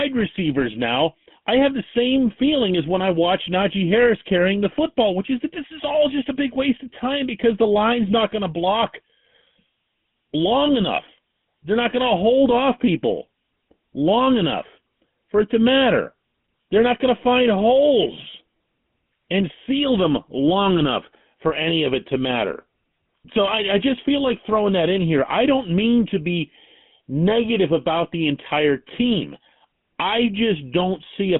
receivers now, I have the same feeling as when I watch Najee Harris carrying the football, which is that this is all just a big waste of time because the line's not going to block long enough. They're not going to hold off people long enough for it to matter. They're not going to find holes and seal them long enough for any of it to matter. So I, I, just feel like throwing that in here. I don't mean to be negative about the entire team. I just don't see a